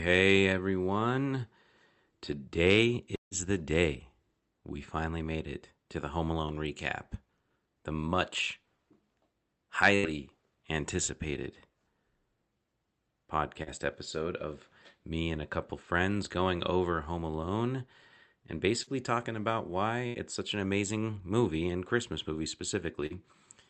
hey, everyone. Today is the day. We finally made it to the Home Alone recap. The much, highly anticipated podcast episode of me and a couple friends going over Home Alone and basically talking about why it's such an amazing movie and Christmas movie specifically.